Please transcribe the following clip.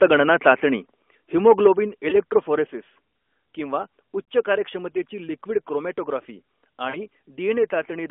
गणना चाचणी, haemoglobin electrophoresis किंवा उच्च कार्यक्षमतेची लिक्विड क्रोमॅटोग्राफी आणि डीएनए चाचणीद्वारे